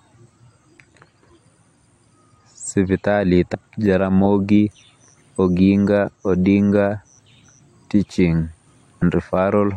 Sipitalitab Jaramogi Oginga Odinga teaching refferal